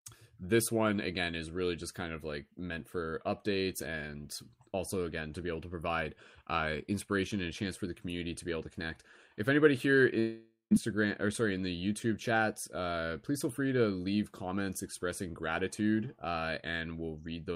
this one again is really just kind of like meant for updates and also again to be able to provide uh, inspiration and a chance for the community to be able to connect if anybody here in instagram or sorry in the youtube chat uh, please feel free to leave comments expressing gratitude uh, and we'll read